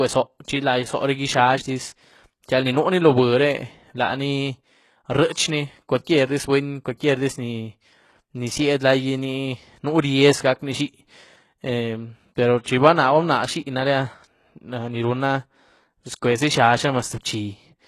cwe zoóh chi la zoóh re ichiazdiz, chi al de ni nuni loóh bî re, laní ryië'chni cualquier diz buny, cualquier diz ni ziëdy laigí, nini núuh riez gac'ni xií pero chi ba mnaz-ba mnaz xií naré áh, niruna rcwueza ichiazia tïé bzhí